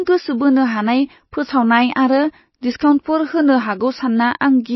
गोसो बोनो हानाय फोसावनाय आरो डिस्काउन्टफोर होनो हागौ सानना आं